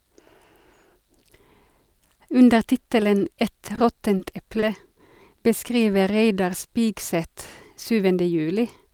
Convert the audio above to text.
Under tittelen «Et råttent eple» beskriver Reidar Spigseth 7. juli